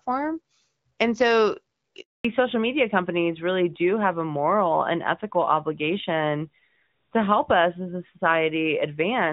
platform. And so eh, these social media companies really do have a moral and ethical obligation to help us as a society advance